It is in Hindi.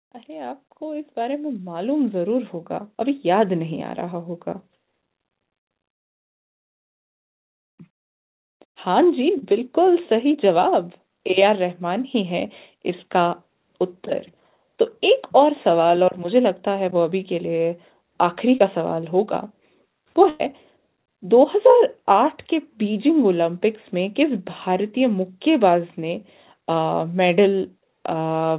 अरे आपको इस बारे में मालूम जरूर होगा अभी याद नहीं आ रहा होगा हाँ जी बिल्कुल सही जवाब ए आर रहमान ही है इसका उत्तर तो एक और सवाल और मुझे लगता है वो अभी के लिए आखिरी का सवाल होगा वो है 2008 के बीजिंग ओलंपिक्स में किस भारतीय मुक्केबाज ने आ, मेडल आ,